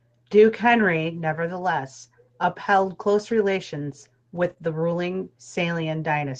Duke Henry nevertheless upheld close relations with the ruling Salian dynasty.